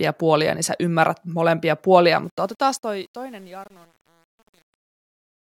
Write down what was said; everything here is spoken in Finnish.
puolia, niin sä ymmärrät molempia puolia, mutta otetaan toi toinen Jarnon kuulijakommentti tai kysymys,